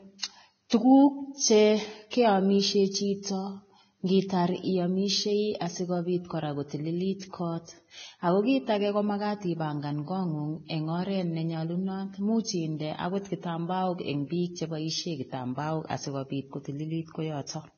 tuguk che keamisye chito ngitar iamisiei asigopit kora kotililit kot. Ago kit age ko magat ipangan kongong eng oret ne nyalunot, imuch inde agot kitambaok eng biik cheboisie kitambaok asigopit kotililit koiyoto.